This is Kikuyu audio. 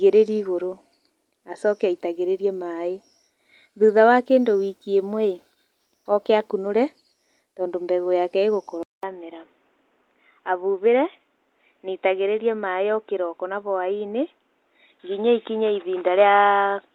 aigĩrĩre igũrũ. Acoke aitagĩrĩrie maaĩ thutha wa kĩndũ wiki ĩmwe oke akunũre tondũ mbegũ yake ĩgũkorwo yamera. Ahuhĩre na aitagĩrĩrie maaĩ o kĩroko na hwainĩ nginya ĩkinye ihinda rĩa gũthiĩ